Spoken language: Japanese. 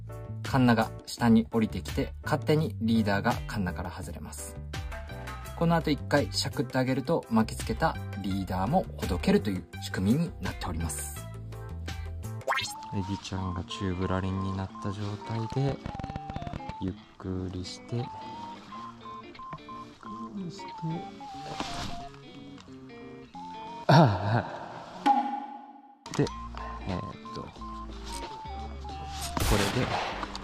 カンナが下に降りてきて、勝手にリーダーがカンナから外れます。この後一回しゃくってあげると巻きつけたリーダーもほどけるという仕組みになっております。エギちゃんがチューブラリンになった状態で、ゆっくりして、ゆっくりして、で、えー、っと、これで